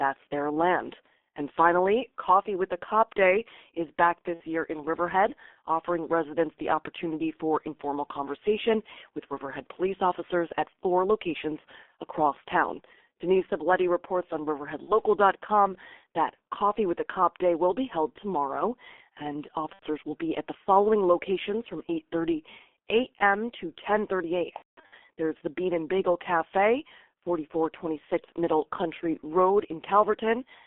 That's their land. And finally, Coffee with a Cop Day is back this year in Riverhead, offering residents the opportunity for informal conversation with Riverhead police officers at four locations across town. Denise Civiletti reports on RiverheadLocal.com that Coffee with a Cop Day will be held tomorrow, and officers will be at the following locations from 8:30 a.m. to 10:30 a.m. There's the Bean and Bagel Cafe, 4426 Middle Country Road in Calverton,